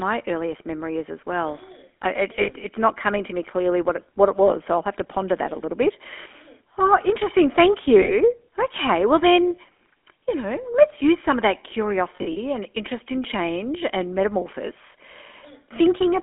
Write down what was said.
my earliest memory is as well. Mm. It, it, it's not coming to me clearly what it, what it was, so I'll have to ponder that a little bit. Mm. Oh, interesting. Thank you. Okay, well then you know, let's use some of that curiosity and interest in change and metamorphosis, thinking